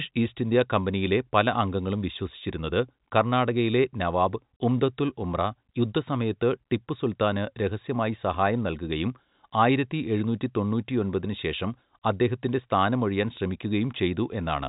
East India കമ്പനിയിലെ പല അംഗങ്ങളും വിശ്വസിച്ചിരുന്നത് കർണാടകയിലെ നവാബ് ഉംദത്തുൽ ഉമ്ര യുദ്ധസമയത്ത് ടിപ്പു സുൽത്താന് രഹസ്യമായി സഹായം നൽകുകയും ആയിരത്തി എഴുനൂറ്റി തൊണ്ണൂറ്റിയൊമ്പതിന് ശേഷം അദ്ദേഹത്തിന്റെ സ്ഥാനമൊഴിയാൻ ശ്രമിക്കുകയും ചെയ്തു എന്നാണ്.